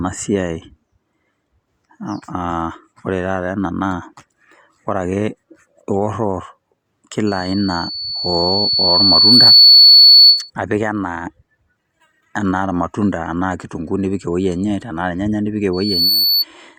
enasiai ah, ore taata ena naa, ore ake iworwor kila aina ormatunda, apik enaa, enaa irnatunda, enaa kitunkuu nipik ewei enye, tenaa irnyanya nipik ewuei enye,